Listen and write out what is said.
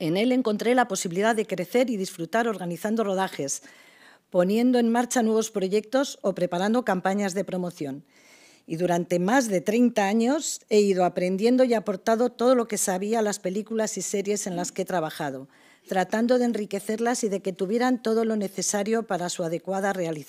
En él encontré la posibilidad de crecer y disfrutar organizando rodajes, poniendo en marcha nuevos proyectos o preparando campañas de promoción. Y durante más de 30 años he ido aprendiendo y aportado todo lo que sabía a las películas y series en las que he trabajado, tratando de enriquecerlas y de que tuvieran todo lo necesario para su adecuada